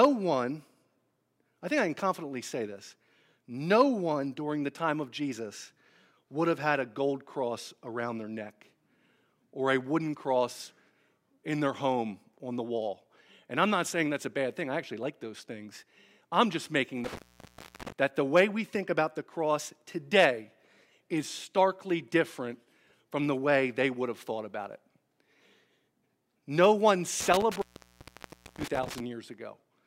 one, I think I can confidently say this, no one during the time of Jesus would have had a gold cross around their neck or a wooden cross in their home on the wall. And I'm not saying that's a bad thing, I actually like those things. I'm just making that the way we think about the cross today is starkly different from the way they would have thought about it. No one years ago.